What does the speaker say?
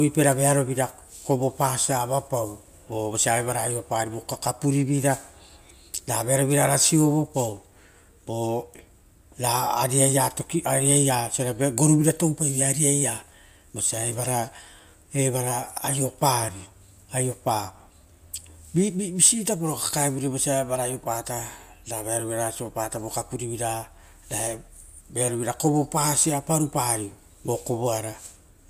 uvuipara vearovira koropasa ava pau vosia evara aio parivo kapurivira. Ra vearo pievira ora tokipau are vearopievira raga toupaive agiagia vosia evara aiopari. Visitapo kakae vure vosia evara aiopari, ra vearovira raga ora sovopari vo kapurivira, ravea ro vira koropasa parupari vo kovoara